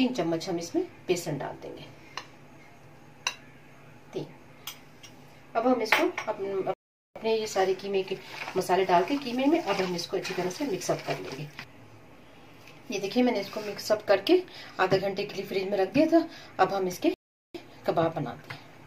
तीन चम्मच हम इसमें बेसन डाल देंगे तीन अब हम इसको अपने ये सारे कीमे के मसाले डाल के कीमे में अब हम इसको अच्छी तरह से मिक्सअप कर लेंगे ये देखिए मैंने इसको मिक्सअप करके आधा घंटे के लिए फ्रिज में रख दिया था अब हम इसके कबाब बनाते हैं